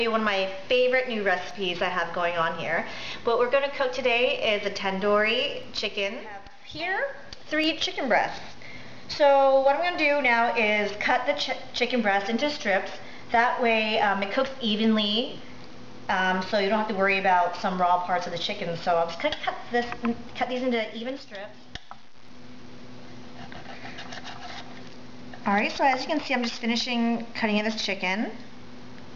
you one of my favorite new recipes I have going on here. What we're going to cook today is a tandoori chicken. Here, three chicken breasts. So what I'm going to do now is cut the ch chicken breast into strips. That way um, it cooks evenly, um, so you don't have to worry about some raw parts of the chicken. So I'm just going to cut, this, cut these into even strips. Alright, so as you can see, I'm just finishing cutting in this chicken.